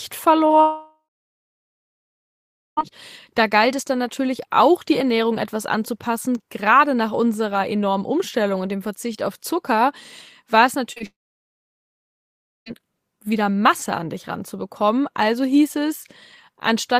verloren, Da galt es dann natürlich auch, die Ernährung etwas anzupassen. Gerade nach unserer enormen Umstellung und dem Verzicht auf Zucker war es natürlich wieder Masse an dich ranzubekommen. Also hieß es, anstatt